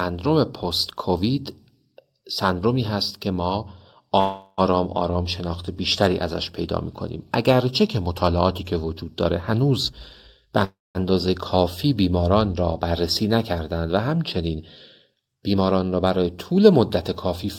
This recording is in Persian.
سندروم پست کووید سندرومی هست که ما آرام آرام شناخت بیشتری ازش پیدا می کنیم اگرچه که مطالعاتی که وجود داره هنوز به اندازه کافی بیماران را بررسی نکردند و همچنین بیماران را برای طول مدت کافی